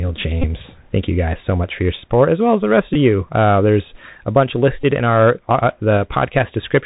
James. Thank you guys so much for your support, as well as the rest of you. Uh, there's a bunch listed in our uh, the podcast description.